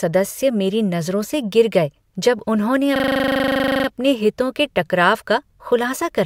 सदस्य मेरी नज़रों से गिर गए जब उन्होंने अपने हितों के टकराव का खुलासा